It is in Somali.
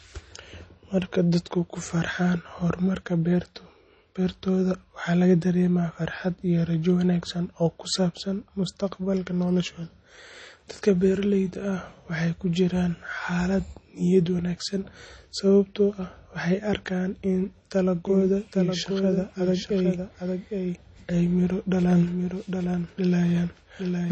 Marka dadku ku farxaan horumarka beertooda, waxaa laga dareemaa farxad iyo rajo wanaagsan oo ku saabsan mustaqbalka noloshooda. Dadka beeralayda ah waxay ku jiraan xaalad niyad wanaagsan sababtoo ah waxay arkaan in dadaalkooda iyo shaqada adag ay miro dhalayaan.